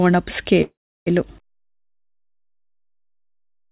త్రికోణపు scale